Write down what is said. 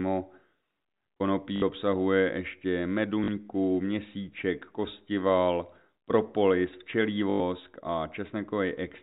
mimo Konopí obsahuje ještě meduňku, měsíček, kostival, propolis, včelí vosk a česnekový